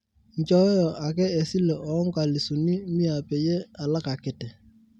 inchoyoyo ake esile oo nkalisuni mia peyie alaak akiti